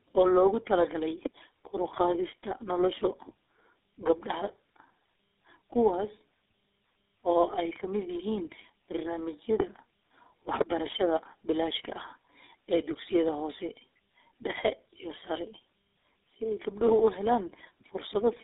loogu talagalay kor u qaadista nolosha gabdhaha Soomaaliyeed, kuwaas oo ay ka mid yihiin barnaamijyada waxbarashada bilaashka ah ee dugsiyada hoose, dhexe iyo sare, si ay gabdhuhu u helaan fursado